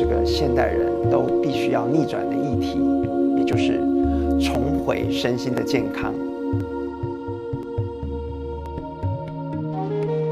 个现代人都必须要逆转的议题，也就是重回身心的健康。